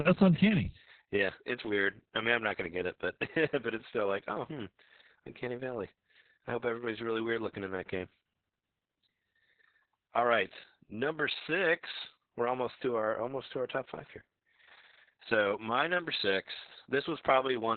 that's uncanny. Yeah, it's weird. I mean, I'm not going to get it, but but it's still like, oh, hmm, Uncanny Valley. I hope everybody's really weird looking in that game. All right, number six. We're almost to our almost to our top five here. So my number six. This was probably one